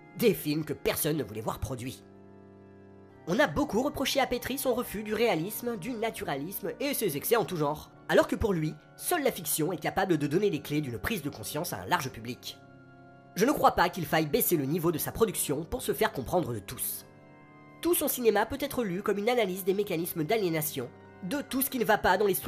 des films que personne ne voulait voir produits. On a beaucoup reproché à Petri son refus du réalisme, du naturalisme et ses excès en tout genre. Alors que pour lui, seule la fiction est capable de donner les clés d'une prise de conscience à un large public. Je ne crois pas qu'il faille baisser le niveau de sa production pour se faire comprendre de tous. Tout son cinéma peut être lu comme une analyse des mécanismes d'aliénation, de tout ce qui ne va pas dans les